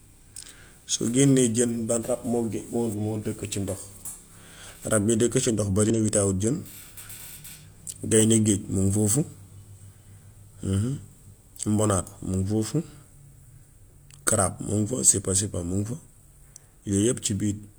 Soo génnee jën ban rab moo moo moo fëkk ci ndox. Rab yi dëkk ci ndox barinañ, te witaawut jën: beyne géej miŋ foofu, mbonaat miŋ foofu, karaap miŋ fa, sippa sippa muŋ fa. Yooy yépp ci biit